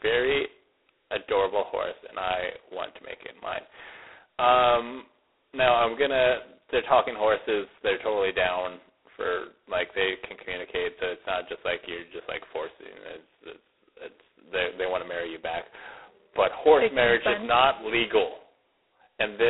very adorable horse and I want to make it mine. Um, now, I'm gonna, they're talking horses, they're totally down for like they can communicate so it's not just like you're just like forcing it's it's, it's they, they want to marry you back but horse they marriage consent. is not legal and